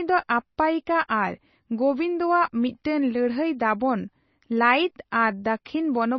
ᱫᱚ ᱟᱯᱯᱟᱭᱤᱠᱟ ᱟᱨ ᱜᱳᱵᱤᱱᱫᱚᱣᱟᱜ ᱢᱤᱫᱴᱟᱝ ᱞᱟᱹᱲᱦᱟᱭ ᱫᱟᱵᱚᱱ ᱞᱟᱹᱝᱤᱫ ᱟᱨ ᱫᱟᱹᱠᱷᱤᱱ